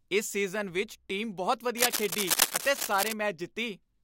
ਇਸ ਸੀਜ਼ਨ ਵਿੱਚ ਟੀਮ ਬਹੁਤ ਵਧੀਆ ਖੇਡੀ ਅਤੇ ਸਾਰੇ ਮੈਚ ਜਿੱਤੀ ।